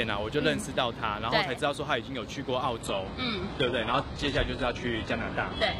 呢，我就认识到他，然后才知道说他已经有去过澳洲，嗯，对不对？然后接下来就是要去加拿大，对，